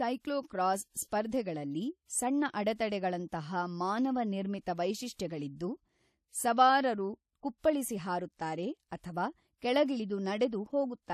Cyclocross ಸ್ಪರ್ಧೆಗಳಲ್ಲಿ ಸಣ್ಣ ಅಡೆತಡೆಗಳಂತಹ ಮಾನವ ನಿರ್ಮಿತ ವೈಶಿಷ್ಟ್ಯಗಳಿದ್ದು, ಸವಾರರು ಕುಪ್ಪಳಿಸಿ ಹಾರುತ್ತಾರೆ ಅಥವಾ ಕೆಳಗಿಳಿದು ನಡೆದು ಹೋಗುತ್ತಾರೆ.